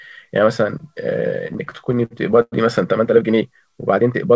يعني مثلا آه، انك تكوني بتقبضي مثلا 8000 جنيه وبعدين تقبضي